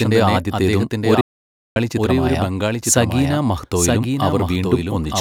തന്നെ അദ്ദേഹത്തിന്റെ ആദ്യത്തേതും ഒരേഒരു ബംഗാളി ചിത്രമായ 'സഗീനാ മഹ്തോ' യിലും അവർ വീണ്ടും ഒന്നിച്ചു.